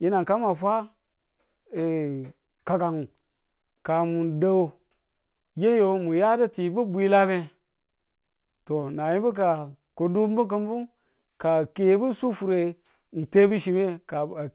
yi̱nang kan ma fwa, kakang ka mun daw yeyu mu yadi ti wu bwilange to na yimbu ka ko dumbukunu ka a kiye bu surufe ng tebi chiye ka a